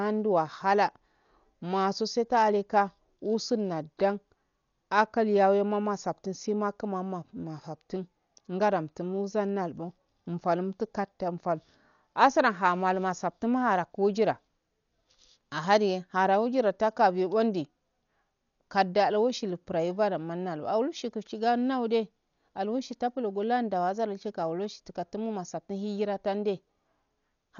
hundiwandu wahala masusulta hhika umtana daa akar hiyayenmassftun sima kumama hiyaptun ndarantun uzanandin nfahudum tulean fal asudan nahan maha humasaptunaea kwejiin ahaniye hara wejira kabemondi kadda dodishi payi baramanllo awu shiga shiga naude alushi tabledondawaza doshigawale shitugattuma asptun hijira tandee